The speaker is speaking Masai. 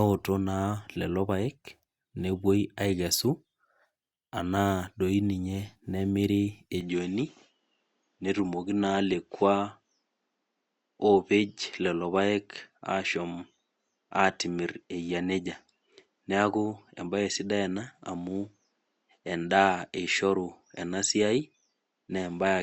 neoto naa lelo paek, nepuoi akesu, anaa doi ninye nemiri ejoni, netumoki naa lekua opej lelo paek ashom atimir eyia nejia. Neeku ebae sidai ena, amu endaa eishoru enasiai, nebae